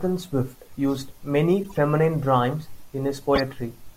Swift used many feminine rhymes in his poetry.